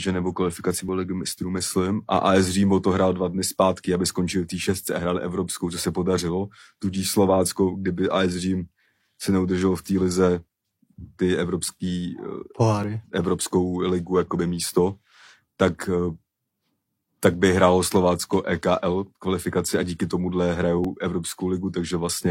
nebo kvalifikaci o ligu mistrů, myslím. A AS Řím to hrál dva dny zpátky, aby skončil tý šestce a hrál evropskou, co se podařilo. Tudíž Slováckou, kdyby AS Řím se neudržel v té lize ty evropský, eh, Poháry. evropskou ligu jakoby místo, tak, eh, tak by hrálo Slovácko EKL kvalifikaci a díky tomuhle hrajou Evropskou ligu, takže vlastně